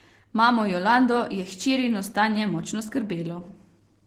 Mamo Jolando je hčerino stanje močno skrbelo.